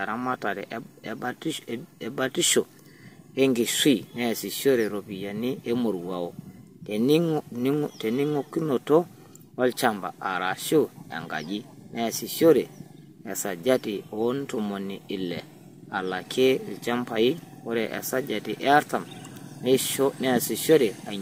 eramatare e batisho eng'shui) neesishore iropiyiani emoruao tenginyangunoto olchamba arashu engaji (neesishore esajati oo ntomoni ile alakia ilchambai ore esajati e artam nesishore